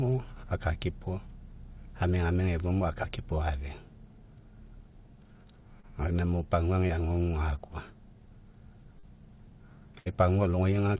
mo, akakipo amegamega efua mo, akakipo afeu. Gainamo pagua ega aguagu, gakoa. Kai pagua